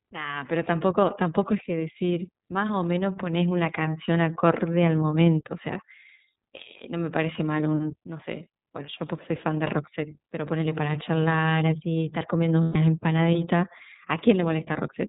Nah, pero tampoco, tampoco es que decir, más o menos ponés una canción acorde al momento, o sea, eh, no me parece mal un, no sé, bueno, yo porque soy fan de Roxette, pero ponele para charlar así, estar comiendo unas empanaditas. ¿A quién le molesta Roxette?